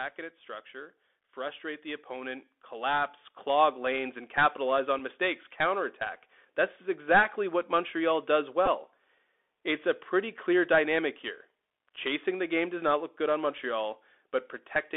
back in its structure, frustrate the opponent, collapse, clog lanes, and capitalize on mistakes, counterattack. That's exactly what Montreal does well. It's a pretty clear dynamic here. Chasing the game does not look good on Montreal, but protecting